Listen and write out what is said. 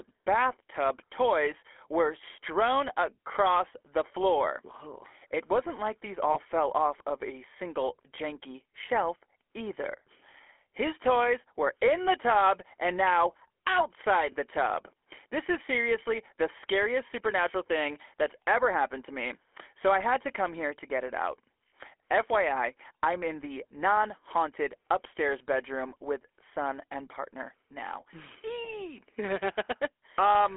bathtub toys were strewn across the floor. Whoa. It wasn't like these all fell off of a single janky shelf either. His toys were in the tub and now outside the tub. This is seriously the scariest supernatural thing that's ever happened to me, so I had to come here to get it out. FYI, I'm in the non haunted upstairs bedroom with son and partner now. um,